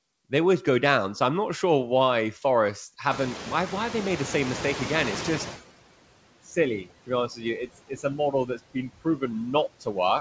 they always go down. So I'm not sure why Forest haven't why why have they made the same mistake again? It's just silly to be honest with you. It's it's a model that's been proven not to work.